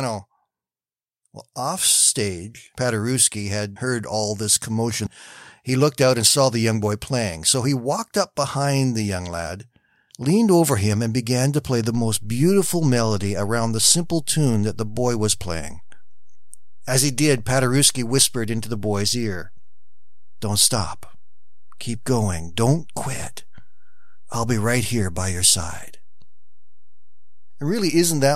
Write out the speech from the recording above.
Well, off stage, Paderewski had heard all this commotion. He looked out and saw the young boy playing, so he walked up behind the young lad, leaned over him, and began to play the most beautiful melody around the simple tune that the boy was playing. As he did, Paderewski whispered into the boy's ear, Don't stop. Keep going. Don't quit. I'll be right here by your side. And really, isn't that